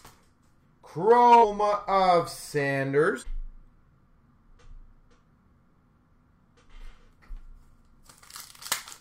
Chrome of Sanders.